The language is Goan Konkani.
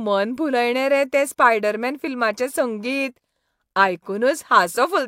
मनभुलायणें रे स्पायडरमॅन फिल्माचें संगीत, आयकूनच हांसो